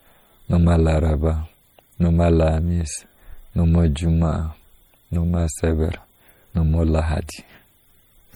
nom a laraba, nom a alahamis, nom ojummaa, nom ma asabar, non o lahadi